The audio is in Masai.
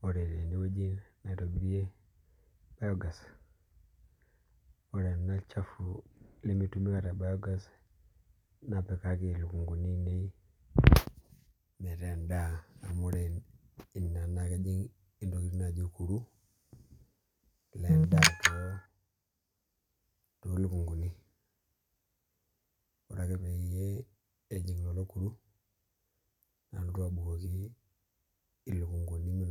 Ore tenewueji matejo naji aitobirie biogas ore ena shafu nemeitumika te enabiogas napikaki ilukunguni ainei metaa en'daa amu ore ina naa kejing' nai ilkuruk lendaa toolukunguni ore ake peyie ejing lelo kuru nalotu abukoki ilukunguni